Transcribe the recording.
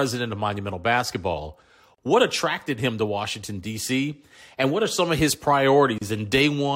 president of Monumental Basketball, what attracted him to Washington, D.C., and what are some of his priorities in day one,